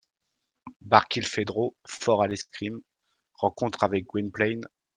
Barkilphedro fort à l’escrime. — Rencontre avec Gwynplaine